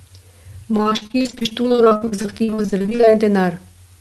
Moški je s pištolo v rokah zahteval zdravila in denar.